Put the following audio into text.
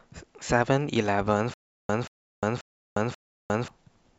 Seven Eleven